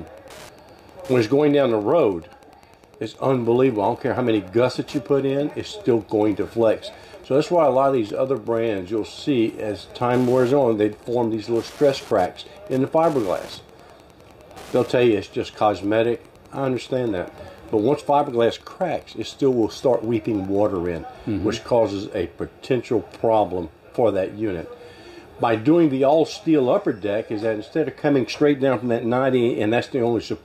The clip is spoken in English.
when it's going down the road it's unbelievable. I don't care how many gussets you put in, it's still going to flex. So that's why a lot of these other brands you'll see as time wears on, they form these little stress cracks in the fiberglass. They'll tell you it's just cosmetic. I understand that. But once fiberglass cracks, it still will start weeping water in, mm -hmm. which causes a potential problem for that unit by doing the all steel upper deck is that instead of coming straight down from that 90 and that's the only